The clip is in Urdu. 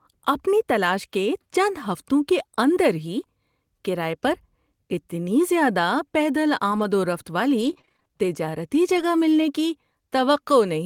اپنی تلاش کے چند ہفتوں کے اندر ہی کرایے پر اتنی زیادہ پیدل آمد و رفت والی تجارتی جگہ ملنے کی توقع نہیں